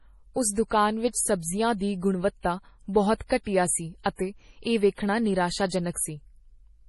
ਉਸ ਦੁਕਾਨ ਵਿੱਚ ਸਬਜ਼ੀਆਂ ਦੀ ਗੁਣਵੱਤਾ ਬਹੁਤ ਘਟੀਆ ਸੀ ਅਤੇ ਇਹ ਵੇਖਣਾ ਨਿਰਾਸ਼ਾਜਨਕ ਸੀ।